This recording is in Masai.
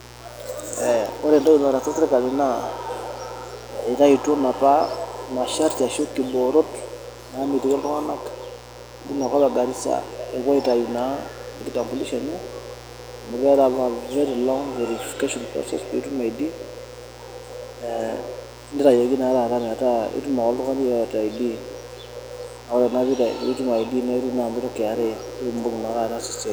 Ore entoki nataasa serkali naa eitaituo napa masharti aashu nkiboorot naamiti iltunganak leinakop e Garissa epuo aitayu naa kitambulisho enye amu keeta apa a very long verification process pee itum ID ,neitayioki naa taata metaa itum ake oltungani pookin ID ore naa pee itum ID naa indip naa nidung KRA pee indim naa anoto